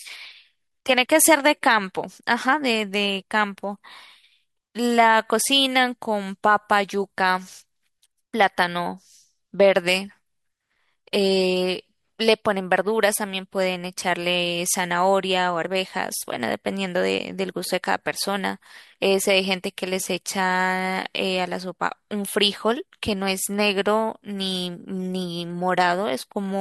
Tiene que ser de campo, ajá, de, de campo. La cocinan con papa, yuca, plátano verde. eh, le ponen verduras, también pueden echarle zanahoria o arvejas, bueno, dependiendo de- del gusto de cada persona. Eh, sé de gente que les echa eh, a la sopa un frijol que no es negro ni, ni morado, es como